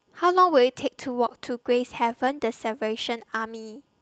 How Long Will IT Take to Walk to Gracehaven The Salvation Army